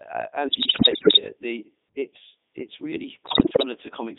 as you've said here, the it's it's really quite similar to Comix